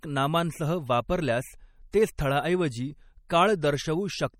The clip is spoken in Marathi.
नामांसह वापरल्यास ते स्थळाऐवजी काळ दर्शवू